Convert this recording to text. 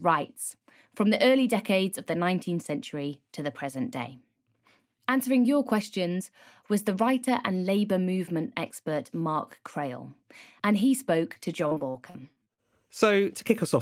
rights from the early decades of the 19th century to the present day. Answering your questions was the writer and labour movement expert Mark Crail, and he spoke to Jon Bauckham. So, to kick us off